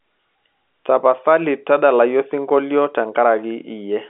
tapasali tadalayu osingolio tenkaraki iyie